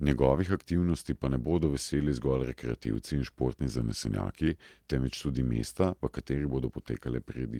Njegovih aktivnosti pa ne bodo veseli zgolj rekreativci in športni zanesenjaki, temveč tudi mesta, v katerih bodo potekale prireditve.